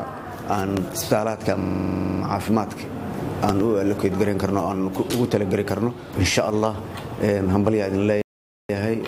aan isbitaalaadka ama caafimaadka aan u allokeedgaran karno aan ugu talagali karno insha allah hambalyaa idin leeyahay